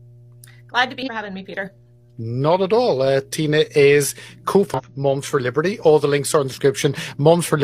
Glad to be for having me, Peter. Not at all. Uh, Tina is co Moms for Liberty. All the links are in the description